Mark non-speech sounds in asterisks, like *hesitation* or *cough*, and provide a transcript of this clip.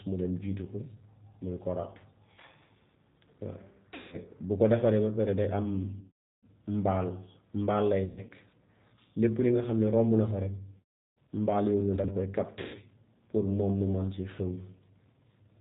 mu dem jiitu ko, mu de ko ràbb. *hesitation* bu ko deferee ba pare day ham mbaal mbaal lay nekk, lépp li nga xam ne romb na fa rekk mbaal yooy noonu da koy capter pour moom mu mën see xewlu.